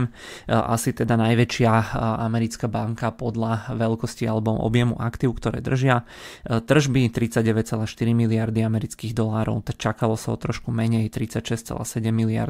e, asi teda najväčšia americká banka podľa veľkosti alebo objemu aktív, ktoré držia. Tržby 39,4 miliardy amerických dolárov, čakalo sa o trošku menej 36,7 miliardy,